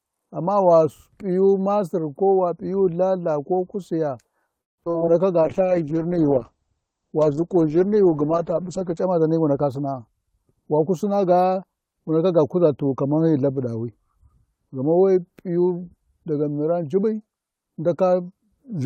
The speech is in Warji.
amma wa p’iyu masir, ko tLhathLa ko ko kusiya, to wundaka ga Ltha jimiyuwa, wa ziƙu gma jirniyuwa za busaldi c’amaʒani wu ndaka p’a Ussanu waku sina ga wu ndaka ga kuʒa tiwu kamar yi Lthabuɗani, gma wa P’iyu daga miran jiɓɓi ndaka